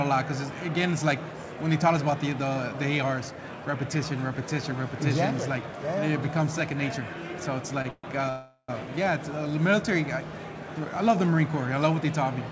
a lot because again, it's like when they taught us about the the, the ARs, repetition, repetition, repetition. Exactly. It's like yeah. it becomes second nature. So it's like uh, yeah, it's, uh, the military. I, I, love the Marine Corps. I love what they taught me.